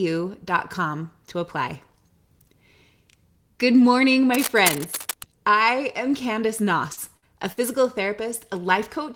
to apply. Good morning, my friends. I am Candice Noss a physical therapist, a life coach,